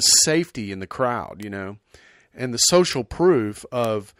safety in the crowd, you know, and the social proof of